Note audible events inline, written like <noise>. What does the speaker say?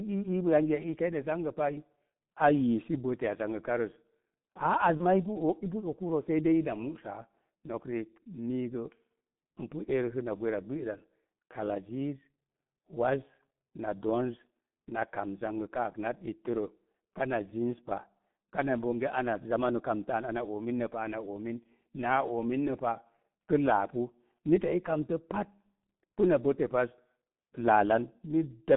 <hesitation> yangi ya iikoo kaina zangəpa ai, a yiisi <unintelligible> zangəka rəz, aa az maa ipu o ipu okurə, sei dei ma mu'saa. Nok riik, mii gə, npu erəkrə na gwera gbe'lal, <unintelligible> ziiz, waz na doonz na kam zangəkaak nat ittərə. Kana zinspa, kana bonge ana zamamu kamtə an, ana oomin nə pa ana oomin. Naa oomin nəpa kə laapu, nita i kamtət pat puna <unintelligible> pat, laalan, ni <unintelligible>